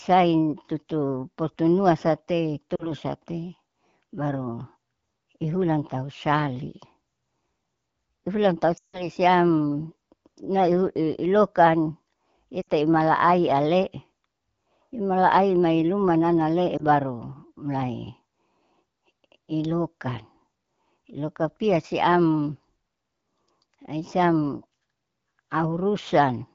isain tutu potunuasate itolu sate baru ihulan tau sali ihulan tau siam na ilokan itai malaiale imalaai mailumanam alae baru mulai ilukan ilukapia siam aisiam aurusan.